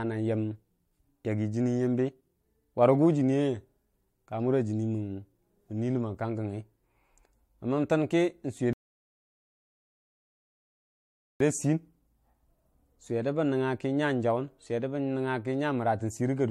yən yaggə jiini yəmbə warəgʊ jinni yaiye ka mura jinii mən nu ləmang kang gənugi məntən kə n'suliyer da sɨgən, suyerdə bən nəngnga kə bən nya jawwu nəngaya kə bən məra tən surgəra